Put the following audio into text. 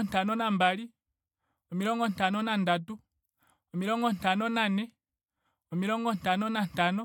ntano na mbali. omilongo ntano na ndatu. omilongo na ne. omilongo ntano na ntano.